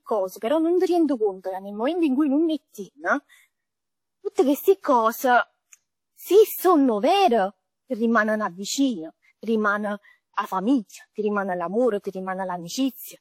cos, però nun t' riend conto ca dint 'o mument ca nun 'e tien, tutt chesti cos, si song 'over t'arrimaneno vicin. Riman 'a famiglia, ti rimane l'amore, ti rimane l'amicizia.